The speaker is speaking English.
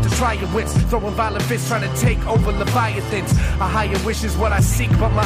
to try your wits. Throwing violent fists, trying to take over leviathans. A higher wish is what I seek, but my